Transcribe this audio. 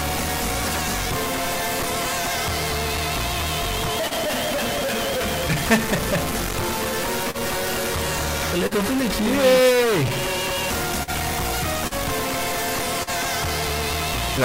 A little village dudes. Yay! He's